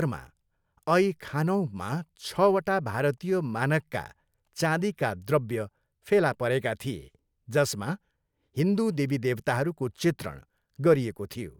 ऐ खानौममा छवटा भारतीय मानकका चाँदीका द्रव्य फेला परेका थिए जसमा हिन्दू देवीदेवताहरूको चित्रण गरिएको थियो।